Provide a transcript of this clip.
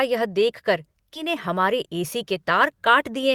यह देखकर की ने हमारे एसी के तार काट दिए